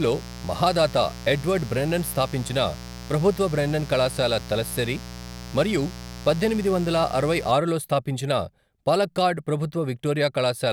మహాదాత Edward Brennen స్థాపించిన ప్రభుత్వ Brennen కళాశాల, తలస్సేరి మరియు పద్దెనిమిది వందల అరవై ఆరులో స్థాపించిన పాలక్కాడ్ ప్రభుత్వ విక్టోరియా కళాశాల